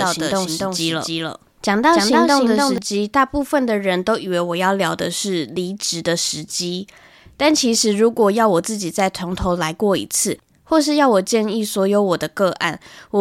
道的行动时机了。讲到行动的时机，大部分的人都以为我要聊的是离职的时机，但其实如果要我自己再从头来过一次。或是要我建议所有我的个案，我